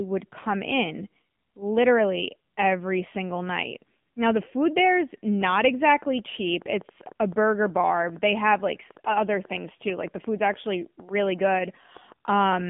would come in literally every single night. Now, the food there's not exactly cheap. It's a burger bar. They have like other things too. Like the food's actually really good. Um,